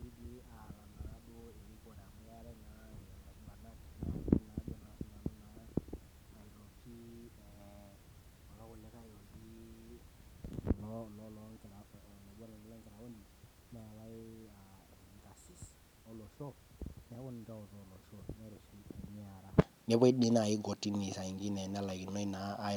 esapuk te